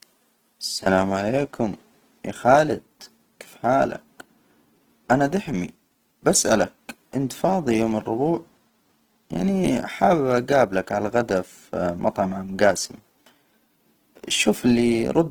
السلام عليكم يا خالد. كيف حالك؟ أنا دحمي بسألك إنت فاضي يوم الربوع؟ يعني حابب أجابلك على الغداء في مطعم عم جاسم؟ شوف اللي يرد